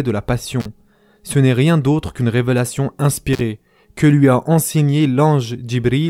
de la passion » ce n'est rien d'autre qu'une révélation inspirée que lui a enseigné l'ange Djibril